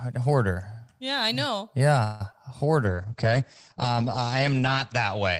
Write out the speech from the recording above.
hoarder. Yeah, I know. Yeah, hoarder. Okay. Um, I am not that way